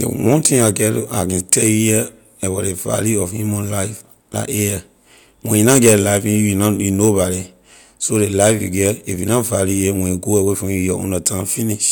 Ley one thing I get to I can tell you here about ley value of human life la a here when you na get life in you, you na need nobody so ley life you get if you na value it when a go away from you your own nor time finish